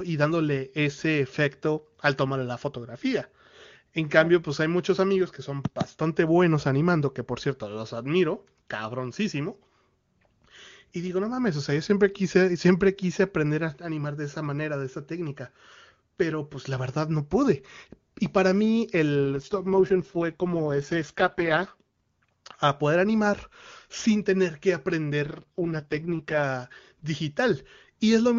y dándole ese efecto al tomar la fotografía. En cambio, pues hay muchos amigos que son bastante buenos animando, que por cierto los admiro, cabroncísimo. Y digo, no mames, o sea, yo siempre quise, siempre quise aprender a animar de esa manera, de esa técnica. Pero pues la verdad no pude. Y para mí el stop motion fue como ese escape a, a poder animar sin tener que aprender una técnica digital. Y es lo